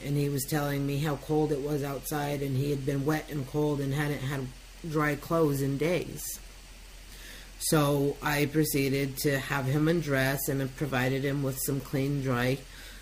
and he was telling me how cold it was outside and he had been wet and cold and hadn't had dry clothes in days. So I proceeded to have him undress and I provided him with some clean, dry